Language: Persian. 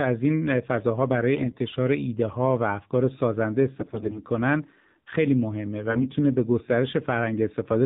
از این فضاها برای انتشار ایده ها و افکار سازنده استفاده میکنن خیلی مهمه و میتونه به گسترش فرهنگ استفاده